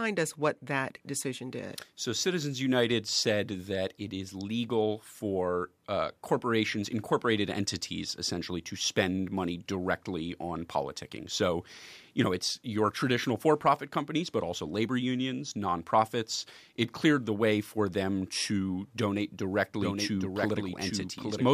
remind us what that decision did. So, Citizens United said that it is legal for uh, corporations, incorporated entities, essentially, to spend money directly on politicking. So, you know, it's your traditional for profit companies, but also labor unions, nonprofits. It cleared the way for them to donate directly to political entities. Most